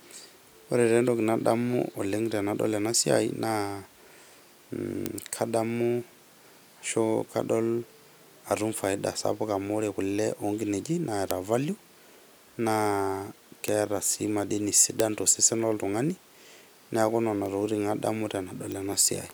Ore taa entoki sapuk nadamu tenadol ena siai naa kadamu faida sapuk amu ore kule onkinejik naa keeta value , neetae sii madini sidain tosesen, niaku nena tokitin adamu tenadol ena siai